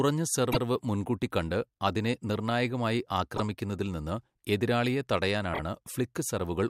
കുറഞ്ഞ സെർവ് മുൻകൂട്ടി കണ്ട്, അതിനെ നിർണായകമായി ആക്രമിക്കുന്നതിൽ നിന്ന്, എതിരാളിയെ തടയാനാണ് ഫ്ലിക്ക് സെർവുകൾ